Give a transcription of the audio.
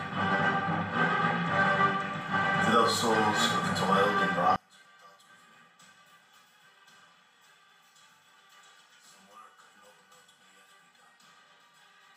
For those souls who've toiled and wrought and thought with me. Some work of noble note may yet be done.